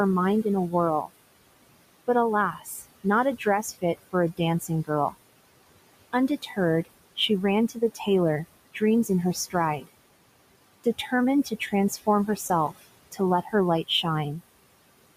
mind in a whirl. But alas, not a dress fit for a dancing girl. Undeterred, she ran to the tailor, dreams in her stride. Determined to transform herself, to let her light shine